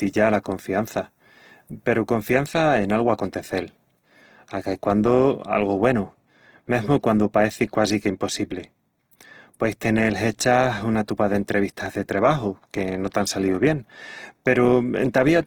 atillá ala confiança... peru confiança en algu acontecel A caiquandu algu güenu, mesmu quandu paeci quasi que impossibli. Pueis tenel hechas una tupa d'entrevistas de trebaju que no t'án salíu bien, peru entavía